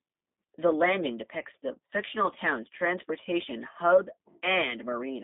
The Landing depicts the fictional town's transportation hub and marina.